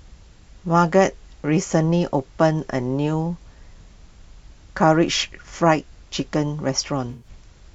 Marget recently opened a new Karaage Fried Chicken restaurant